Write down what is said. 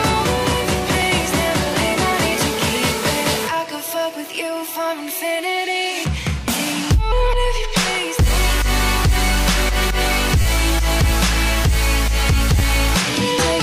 you from infinity